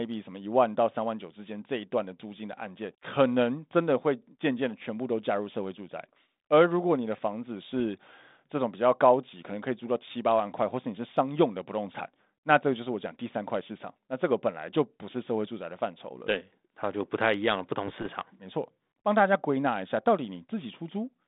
maybe 什么一万到三万九之间这一段的租金的案件，可能真的会渐渐的全部都加入社会住宅。而如果你的房子是这种比较高级，可能可以租到七八万块，或是你是商用的不动产，那这个就是我讲第三块市场。那这个本来就不是社会住宅的范畴了，对，它就不太一样了，不同市场。没错，帮大家归纳一下，到底你自己出租，